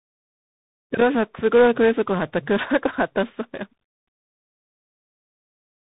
그래서 그러 그랬을 것 같다. 그럴 것 같았어요.